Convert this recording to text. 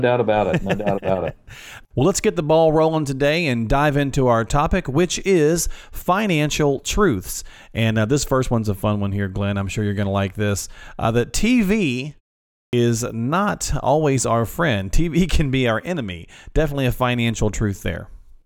doubt about it. No doubt about it. Well, let's get the ball rolling today and dive into our topic, which is financial truths. And uh, this first one's a fun one here, Glenn. I'm sure you're going to like this. Uh, that TV is not always our friend, TV can be our enemy. Definitely a financial truth there.